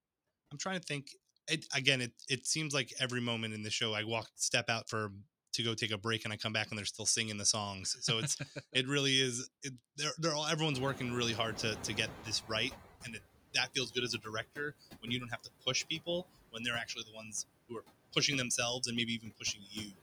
I'm trying to think it, again, it it seems like every moment in the show, I walk step out for to go take a break, and I come back and they're still singing the songs. So it's it really is. It, they're they're all everyone's working really hard to to get this right, and it, that feels good as a director when you don't have to push people when they're actually the ones who are pushing themselves and maybe even pushing you